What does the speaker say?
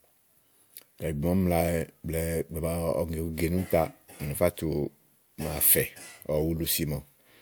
kayi ìgbè màa úni mlwɛ blɛ̀ɛ ìgbè màa ɔwɔ ŋé ugege nì úni ta tè à nà fá tùu màa fɛ̀ ɔwɔ wulusi màawu